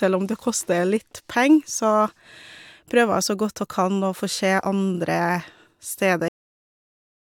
selv om det koster litt penger, så prøver jeg så godt jeg kan å få se andre steder